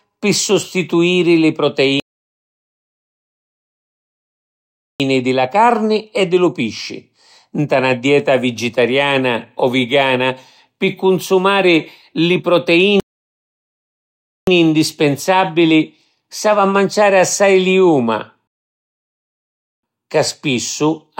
pi sustituiri li proteìni di la carni e di lu pisci. Nta na dieta vigitariana o vigana, pi cunsumari li proteìni ndispinsàbili, s’havi a manciari assai lijuma, ca spissu